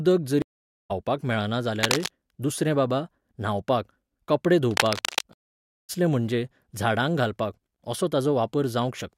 उदक जरी खावपाक मेळाना जाल्यारय, दुसरें बाबा, न्हांवपाक, कपडे धुंवपाक कसलें म्हणजे, झाडांक घालपाक, असो ताजो वापर जावंक शकता.